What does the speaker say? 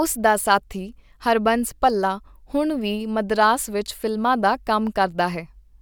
ਉਸ ਦਾ ਸਾਥੀ ਹਰਬੰਸ ਭਲੱਾ ਹੁਣ ਵੀ ਮਦਰਾਸ ਵਿਚ ਫ਼ਿਲਮਾਂ ਦਾ ਕੰਮ ਕਰਦਾ ਹੈ.